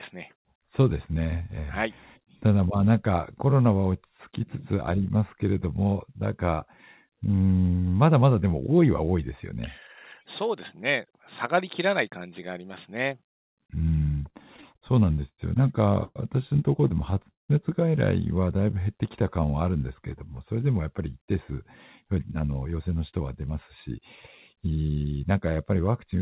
すね。そうですね。えー、はい。ただまあなんかコロナは落ち着きつつありますけれども、なんか、うん、まだまだでも多いは多いですよね。そうですね。下がりきらない感じがありますね。うん、そうなんですよ。なんか私のところでも発熱外来はだいぶ減ってきた感はあるんですけれども、それでもやっぱり一定数、あの、陽性の人は出ますし、なんかやっぱりワクチン